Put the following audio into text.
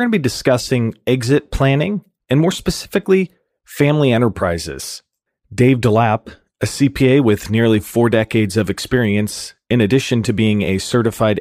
going to be discussing exit planning and more specifically, family enterprises. Dave DeLap, a CPA with nearly four decades of experience, in addition to being a certified